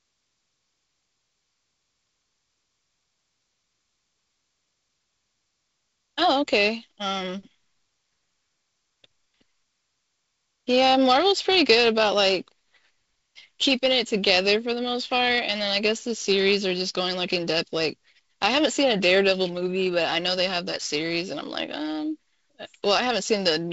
Oh, okay. Um, yeah, Marvel's pretty good about like keeping it together for the most part. And then I guess the series are just going like in depth. Like I haven't seen a Daredevil movie, but I know they have that series, and I'm like, um, well, I haven't seen the